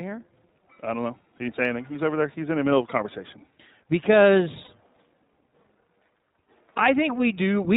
here? I don't know. He didn't say anything. He's over there. He's in the middle of a conversation. Because I think we do. We